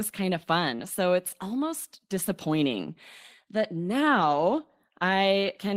was kind of fun. So it's almost disappointing that now I can